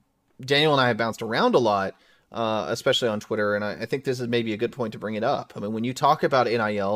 Daniel and I have bounced around a lot, uh, especially on Twitter. And I, I think this is maybe a good point to bring it up. I mean, when you talk about NIL